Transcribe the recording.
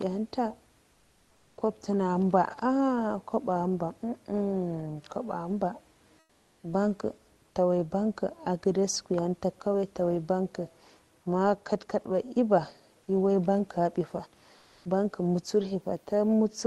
nta, kwoba ntenga amba ahn kwoba amba ah'n, ah n' kwoba amba bank nte n'waiya bank agide ehn skwiyan nta, nte nwaiya bank man kata bi nye ba eh waiya banka bi fa, banka mwutsurhi fa nte mwutsar